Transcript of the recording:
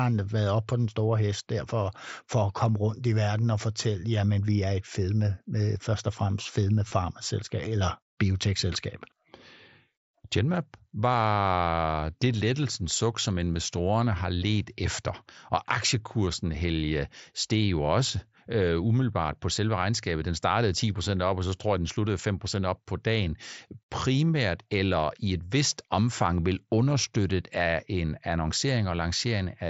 han været op på den store hest der for, for at komme rundt i verden og fortælle, jamen vi er et fedme, med, øh, først og fremmest fedme farmaselskab eller biotekselskab. Genmap var det lettelsen suk, som investorerne har let efter. Og aktiekursen, Helge, steg jo også øh, umiddelbart på selve regnskabet. Den startede 10% op, og så tror jeg, den sluttede 5% op på dagen. Primært eller i et vist omfang vil understøttet af en annoncering og lancering af